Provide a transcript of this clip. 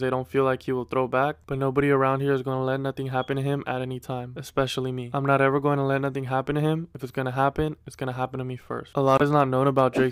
they don't feel like he will throw back, but nobody around here is going to let nothing happen to him at any time, especially me. I'm not ever going to let nothing happen to him. If it's going to happen, it's going to happen to me first. A lot is not known about Drake's